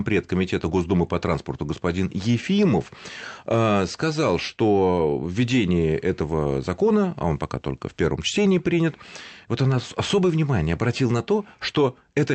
зампред Комитета Госдумы по транспорту господин Ефимов а, сказал, что введение этого закона, а он пока только в первом чтении принят, вот он особое внимание обратил на то, что это